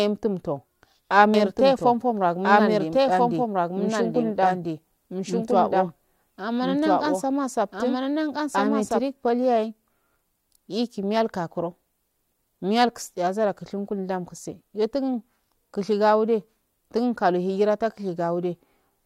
mitum to amartaye ye fonton wagum umnalde mdande umsungaldan umtuwan bo ammana nangasan masaftin ame trip pal yahe iki mijal kakaro miyal laseya zara siya nalkasa itun kushiga wude tun kdu imjira tak shigo wude